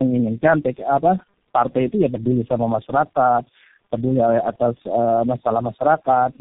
menginginkan PK, apa partai itu ya peduli sama masyarakat, peduli atas uh, masalah masyarakat